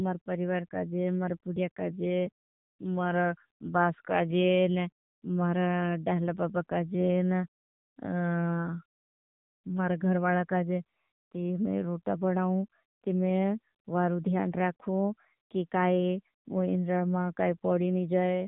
मेरे पुर्या मेरे बास मेरे डहलबाब। मेरे घर्वाला को रोटो बनाओं। मेरे दिखान रखो मुझे इन्द्रामा। काई पड़ी नहीं जाए